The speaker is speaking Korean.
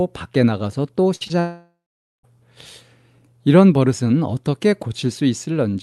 밖에 나가서 또 이런 버릇은 어떻게 고칠 수 있을런지요?